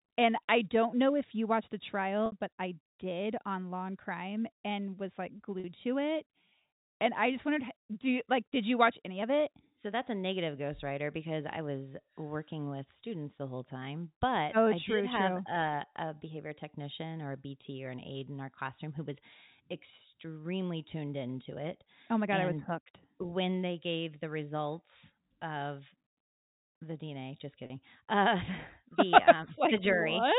And I don't know if you watched the trial, but I did on Law and Crime and was like glued to it. And I just wondered, do you like, did you watch any of it? So that's a negative Ghost Rider because I was working with students the whole time. But oh, true, I did have a, a behavior technician or a BT or an aide in our classroom who was extremely tuned into it. Oh my God, and I was hooked. When they gave the results of the DNA. Just kidding. Uh, the um, like, the jury. What?